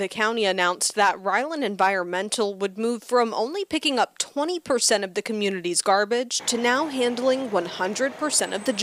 the county announced that Ryland Environmental would move from only picking up 20% of the community's garbage to now handling 100% of the